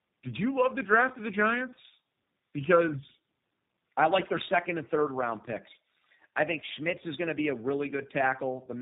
did you love the draft of the Giants? because I like their second and third round picks. I think Schmitz is going to be a really good tackle, the